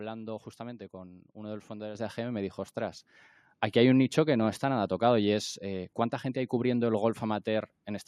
hablando justamente con uno de los fundadores de AGM, me dijo, ostras, aquí hay un nicho que no está nada tocado y es eh, cuánta gente hay cubriendo el golf amateur en